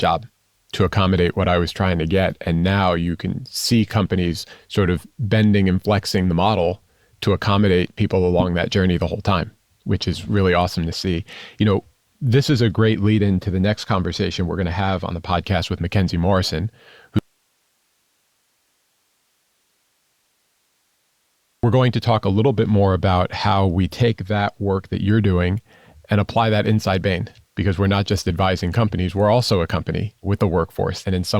job to accommodate what I was trying to get. And now you can see companies sort of bending and flexing the model to accommodate people along that journey the whole time, which is really awesome to see. You know, this is a great lead in to the next conversation we're going to have on the podcast with Mackenzie Morrison, who's We're going to talk a little bit more about how we take that work that you're doing and apply that inside Bain because we're not just advising companies, we're also a company with a workforce. And in some